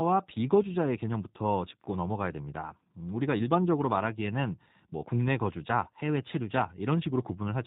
비거주자의 개념부터 짚고 넘어가야 됩니다. 음, 우리가 일반적으로 말하기에는 뭐 국내 거주자, 해외 체류자 이런 식으로 구분을